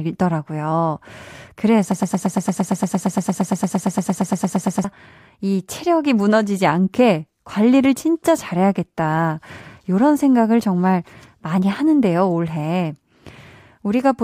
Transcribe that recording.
알더라고요. 그래서 이 체력이 무너지지 않게 관리를 진짜 잘해야겠다. 요런 생각을 정말 많이 하는데요, 올해. 우리가